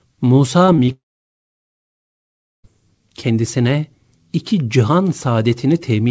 Musa Mikat'e Kendisine iki cihan saadetini temin